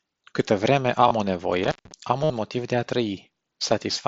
Câtă vreme am o nevoie, am un motiv de a trăi. Satisfacerea